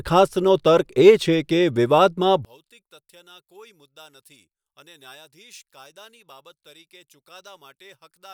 દરખાસ્તનો તર્ક એ છે કે વિવાદમાં ભૌતિક તથ્યના કોઈ મુદ્દા નથી અને ન્યાયાધીશ કાયદાની બાબત તરીકે ચુકાદા માટે હકદાર